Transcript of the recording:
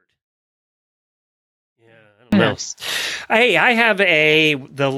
don't know. Hey, I have a the